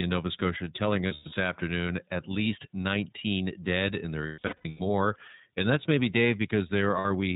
in Nova Scotia telling us this afternoon at least 19 dead, and they're expecting more. And that's maybe, Dave, because there are we